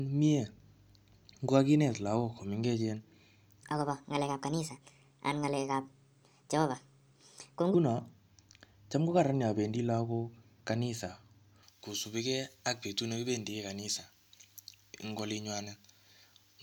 mie ngo kakinet lagok komengechen akobo ng'alekap kanisa, anan ng'alekap Jehovah. Ko nguno, cham ko kararan yabendi lagok kanisa kosubikey ak betut ne kibendie kanisa eng olinywanet.